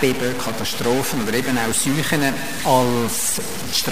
Katastrophen oder eben auch Seuchen als die Strafe